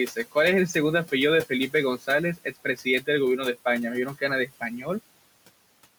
dice, ¿cuál es el segundo apellido de Felipe González, expresidente del gobierno de España? ¿Me vieron que era de español?